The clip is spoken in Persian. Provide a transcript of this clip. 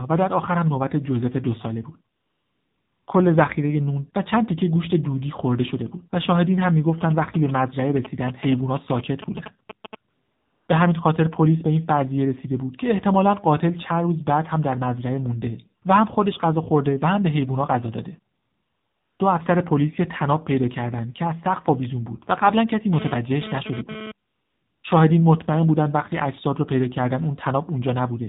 و در آخر هم نوبت جوزف دو ساله بود کل ذخیره نون و چند تیکه گوشت دودی خورده شده بود و شاهدین هم میگفتند وقتی به مزرعه رسیدن حیوونا ساکت بودند به همین خاطر پلیس به این فرضیه رسیده بود که احتمالا قاتل چند روز بعد هم در مزرعه مونده و هم خودش غذا خورده و هم به حیوونا غذا داده دو افسر پلیس یه تناب پیدا کردند که از سقف آویزون بود و قبلا کسی متوجهش نشده بود شاهدین مطمئن بودن وقتی اجساد رو پیدا کردن اون تناب اونجا نبوده